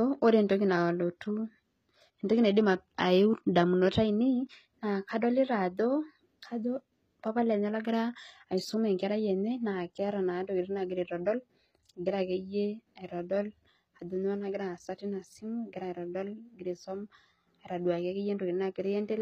ore entoki nalotu indamunot ainei naa kadolita ajo papa lenye ogira aisum enkerai enye naa keeta naa ntokiting naagira aitodol egira akeyie aitodol ajo nyoo nagira aasa tinasimu egira aduaya ntokiting naagira aendelea